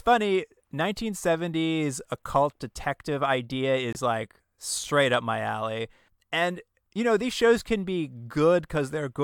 funny. 1970s occult detective idea is like straight up my alley, and you know these shows can be good because they're